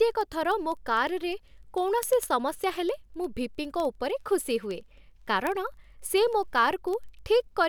ଥର ମୋ କାର୍‌ରେ କୌଣସି ସମସ୍ୟା ହେଲେ, ମୁଁ ଭି.ପି.ଙ୍କ ଉପରେ ଖୁସି ହୁଏ କାରଣ ସେ ମୋ କାର୍କୁ ଠିକ୍